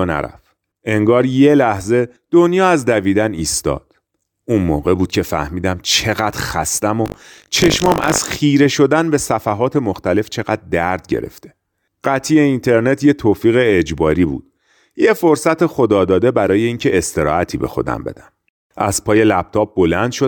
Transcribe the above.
نرفت. انگار یه لحظه دنیا از دویدن ایستاد. اون موقع بود که فهمیدم چقدر خستم و چشمام از خیره شدن به صفحات مختلف چقدر درد گرفته. قطعی اینترنت یه توفیق اجباری بود. یه فرصت خدا داده برای اینکه استراحتی به خودم بدم. از پای لپتاپ بلند